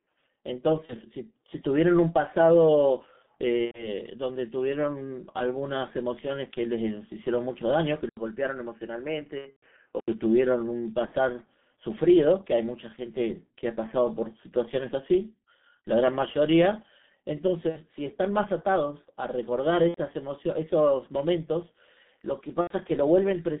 Entonces, si, si tuvieron un pasado eh, donde tuvieron algunas emociones que les hicieron mucho daño, que los golpearon emocionalmente, o que tuvieron un pasar sufrido, que hay mucha gente que ha pasado por situaciones así, la gran mayoría, entonces, si están más atados a recordar esas emociones, esos momentos, lo que pasa es que lo vuelven